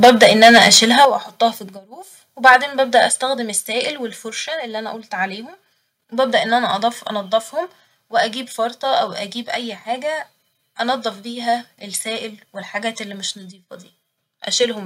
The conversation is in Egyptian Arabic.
ببدأ إن أنا اشيلها واحطها في الجاروف وبعدين ببدأ أستخدم السائل والفرشة اللي أنا قلت عليهم وببدأ إن أنا أضف- أنضفهم و أجيب فرطة أو أجيب أي حاجة أنضف بيها السائل والحاجات اللي مش نضيفة دي ، أشيلهم